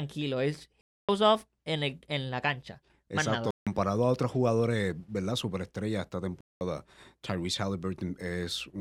tranquilo, es, shows off en, en la cancha. Exacto, comparado a otros jugadores, ¿verdad? Superestrella esta temporada, Tyrese Halliburton es